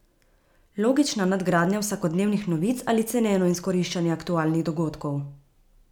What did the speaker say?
Logična nadgradnja vsakodnevnih novic ali ceneno izkoriščanje aktualnih dogodkov?